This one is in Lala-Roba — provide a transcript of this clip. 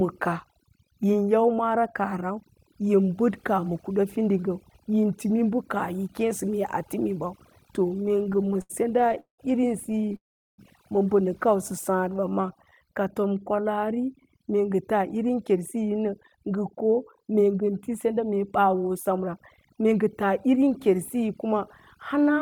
yau mara kaahrau, yin bəɗ kaa kuda fidinggəu yin timi bə kaah yi kéésə a timiɓau to, mee ngə ma sendə a irinsiyi, ma mbə nə kausə sáá ba máá ka tom kwalaari, mee ngə taa irin keresiy nə ngə ko'o mee ngən ti sendə mee ɓaawo semra, mee ngə taa irin kersiyan kuma hangə